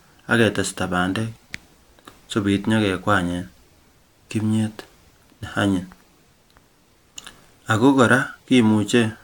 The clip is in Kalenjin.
aketesta bandeek sikobit kekwanyet kimyet neanyin ak kora kimuche